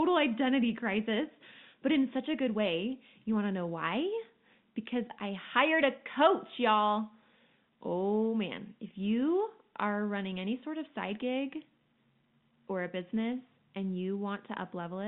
total identity crisis, but in such a good way. You wanna know why? Because I hired a coach, y'all. Oh man, if you are running any sort of side gig or a business and you want to uplevel